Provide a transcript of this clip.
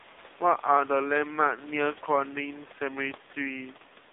what are the landmark near